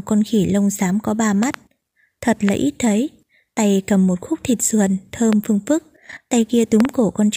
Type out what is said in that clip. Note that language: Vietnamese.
con khỉ lông xám có ba mắt. Thật là ít thấy, tay cầm một khúc thịt sườn thơm phương phức, tay kia túm cổ con